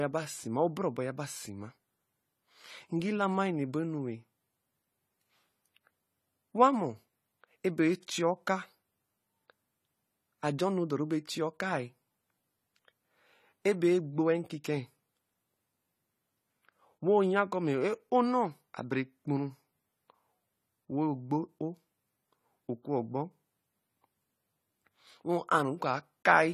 yaba sima. Obere ɔbɔ yaba sima. Ngilamai nnɛ ebo enu wɛ. Wamɔ bɛ echiɛ oka-eh, ajor enu dɔru bɛ echiɛ oka-eh. Ebɛ egbo-e nkike e-o. wɔ onya kɔ mɛ e’o nnɔɔ abete kpuru. Wɛ ogbó, oku ɔgbɔ. wɛ o’aru kɔ akai.